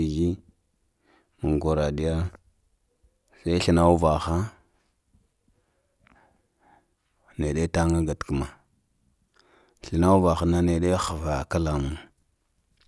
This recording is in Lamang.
jije man kwərədi ya sdi ghlənŋ uvahə, nəɗe tənŋ na ghət kumə, thlənə uvahənə neɗe ghadkumə kə ləmunŋ,